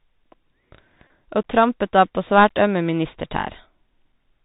Og trampet da på svært ømme ministertær.